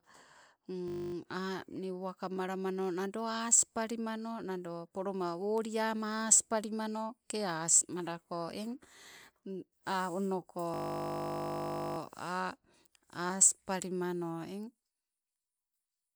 a' nii uwakamalamano nado aspalimano nado oloma woli ama aspalimanoke asmalako. Eng ah onoko, ah aspalimano.